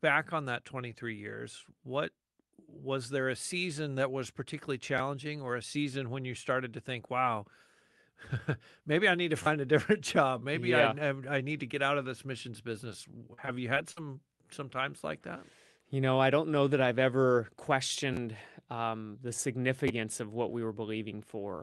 back on that 23 years, what was there a season that was particularly challenging or a season when you started to think, wow, maybe I need to find a different job. Maybe yeah. I, I, I need to get out of this missions business. Have you had some some times like that? you know, I don't know that I've ever questioned um, the significance of what we were believing for,